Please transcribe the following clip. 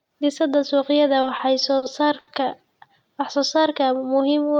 Dhisidda suuqyada wax-soo-saarka ayaa muhiim u